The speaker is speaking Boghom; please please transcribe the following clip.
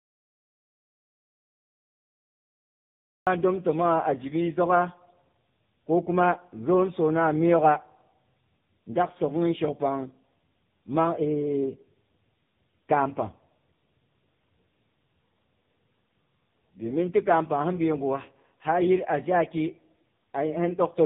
ma domtomongha a jibyi zogha, ko kuma zhon sonongha miyoogha ndak soghnyi shokpang mang kaam pang. Domin ti kaam pang hinbi yegu ha yir ajiyaki ai ye hun doktil